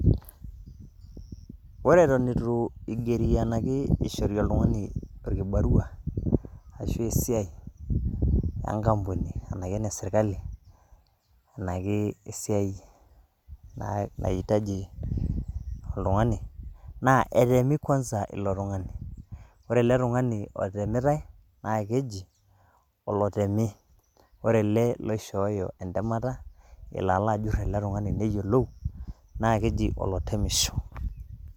Ore eton itu igeri ena ake ishori oltung'ani orkibarua ashu esiai, enkampuni ena keneserikali, naa etemi kwanza ilo tung'ani. Ore ele tung'ani otemitai, naa keji olotemi, ore ele oishooyo entemata elo alo ajurr ele tung'ani neyiolou, naa keji olotemisho